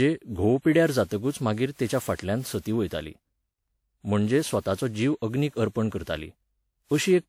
घोव पिड्ड्यार जातकूच मागीर तेच्या फाटल्यान सती वयताली. म्हणजे स्वताचो जीव अग्नीक अर्पण करताली. अशी एक